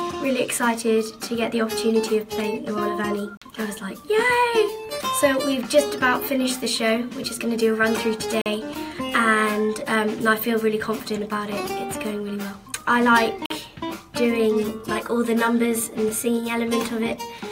really excited to get the opportunity of playing the role of Annie. I was like, yay! So we've just about finished the show, which is going to do a run through today, and, um, and I feel really confident about it. It's going really well. I like doing like all the numbers and the singing element of it,